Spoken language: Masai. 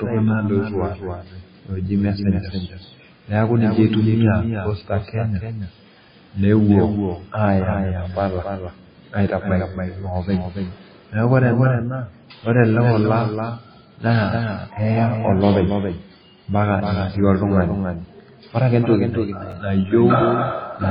eetai ltunganak oji messagers neaku ninche itumia posta kenya aya nona pala aitabaki olopeny neaku keya olola aitabaki enetii oltungani ore ake entoki nayieu